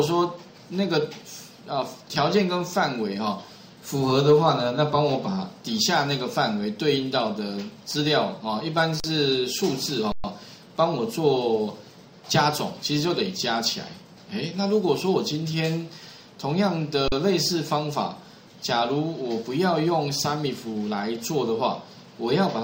说那个啊条件跟范围哈。符合的话呢，那帮我把底下那个范围对应到的资料啊，一般是数字啊，帮我做加总，其实就得加起来。哎，那如果说我今天同样的类似方法，假如我不要用三米福来做的话，我要把